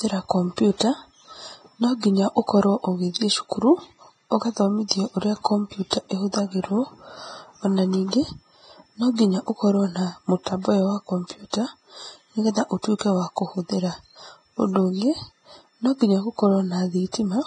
kompyuta, no nginya ũkorwo ũgĩthiĩ cukuru, ũgathomithio ũrĩa kompyuta ihũthagĩrwo, ona nyingĩ, no nginya ũkorwo na mũtambo ũyũ wa kompyuta nĩguo ũkorwo ũkĩhota gũtuika wa kũhũthĩra. Ũndũ ũngĩ, no nginya gũkorwo na thitima,